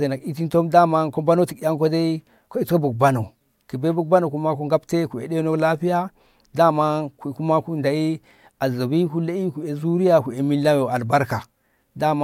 na itinto daman ka motik ƴanko dai ka iko bo bano kuma ka wainak lahiya zukuma daman Deyi a zowinku zuriya ku wai milla yo ki albarka